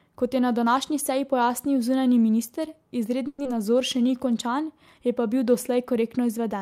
Kot je na današnji seji pojasnil zunanji minister, izredni nadzor še ni končan, je pa bil doslej korektno izveden.